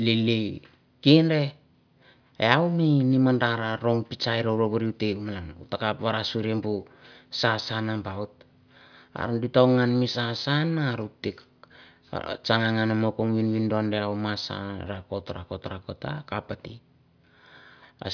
lilikindeh, heauh mi numandar orou pitcharr o'routeh malan. Tahkaph warasureh buh sahsah nambaut, ah gitoogan mi sahsah nah hardeh. Ah tsanganon mokovinvinh doveh neuh masah rakot, rakot, rakot ah kapateh.